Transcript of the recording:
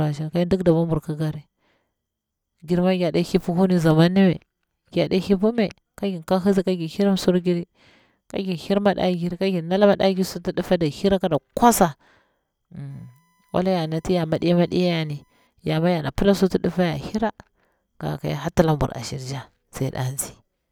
ashir, ka hyel dik dabwaburu ki kari, girma girɗe thip hunir zaman ni mai, geɗe thipi mai ka gir kahitsi ka gir hir sur giri, ka gir hir madegiri, kajir tala madajiri suti difta hira koda kwasa wala ya nati ya maɗiya maɗiya yani yar ma yana pila suti ɗifa yari hira ƙa hyel harta laburu ashir tcha. Sai dansi